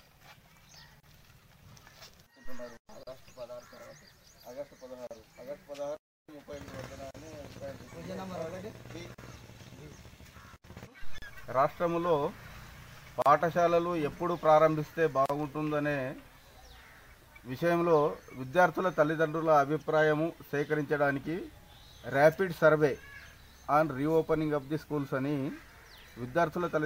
లో బాగుంటుంది ఆగస్టు పదహారు ఆగస్టు పదహారు ఆగస్టు రాష్ట్రంలో పాఠశాలలు ఎప్పుడు ప్రారంభిస్తే బాగుంటుందనే విషయంలో విద్యార్థుల తల్లిదండ్రుల అభిప్రాయము సేకరించడానికి rapid survey on reopening of the schools అని విద్యార్థుల